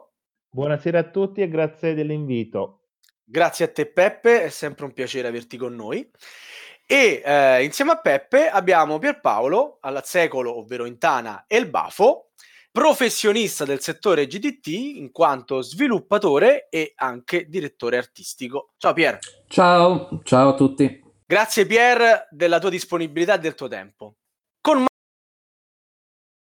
Buonasera a tutti e grazie dell'invito. Grazie a te Peppe, è sempre un piacere averti con noi. E eh, insieme a Peppe abbiamo Pierpaolo alla secolo, ovvero in Tana e il Bafo, professionista del settore GDT in quanto sviluppatore e anche direttore artistico. Ciao Pier. Ciao, ciao a tutti. Grazie Pier della tua disponibilità e del tuo tempo con